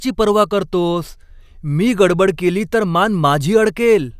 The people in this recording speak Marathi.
पर्वा करतोस? मी गडबड केली तर मान माझी अडकेल.